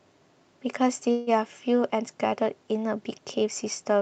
because they are few and scattered in a big cave system